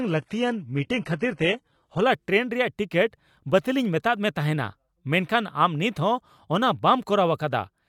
ᱞᱟᱹᱠᱛᱤᱭᱟᱱ ᱢᱤᱴᱤᱝ ᱠᱷᱟᱹᱛᱤᱨᱛᱮ ᱦᱚᱞᱟ ᱴᱨᱮᱱ ᱨᱮᱭᱟᱜ ᱴᱤᱠᱤᱴ ᱵᱟᱹᱛᱤᱞᱤᱧ ᱢᱮᱛᱟᱫ ᱢᱮ ᱛᱟᱦᱮᱱᱟ ᱢᱮᱱᱠᱷᱟᱱ ᱟᱢ ᱱᱤᱛ ᱦᱚᱸ ᱚᱱᱟ ᱵᱟᱢ ᱠᱚᱨᱟᱣ ᱟᱠᱟᱫᱟ,